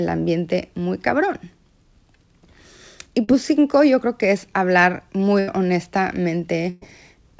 el ambiente muy cabrón. Y pues cinco, yo creo que es hablar muy honestamente